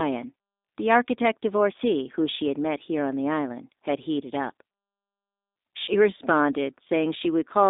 Brian, the architect divorcee who she had met here on the island, had heated up. She responded, saying she would call